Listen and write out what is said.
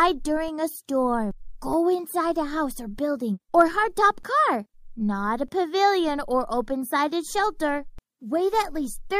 during a storm. Go inside a house or building or hardtop car, not a pavilion or open-sided shelter. Wait at least